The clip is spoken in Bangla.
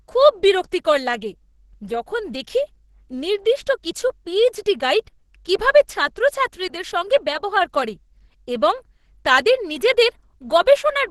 খুব বিরক্তিকর লাগে যখন দেখি নির্দিষ্ট কিছু পিএইচডি গাইড কীভাবে ছাত্রছাত্রীদের সঙ্গে ব্যবহার করে এবং তাদের নিজেদের গবেষণার